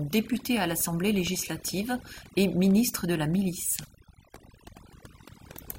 député à l'Assemblée législative et ministre de la Milice.